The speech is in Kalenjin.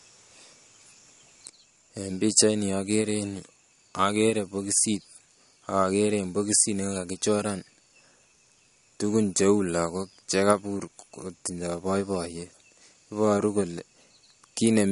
En bichaini okere en yuu okere bokosit ak okere en bokisit nekakichoran tukun cheu lokok chekoibur kotindoi boiboiyet, iboruu kole kit nemii